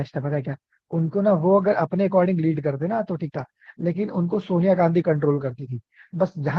था पता है क्या उनको ना वो अगर अपने अकॉर्डिंग लीड करते ना तो ठीक था लेकिन उनको सोनिया गांधी कंट्रोल करती थी बस यहाँ